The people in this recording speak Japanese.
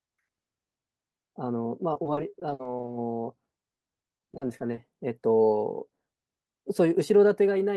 あの、まあ、終わり、あの、なんですかね、えっと、そういう後ろ盾がいな